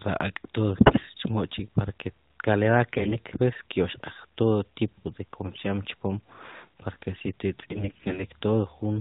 kraa ak' todo pues chemo k'chi paraque calidad kelik pues kyoqxkaj todo tipo de como se llama chpoom para que así ke tz'inik kelik todo jun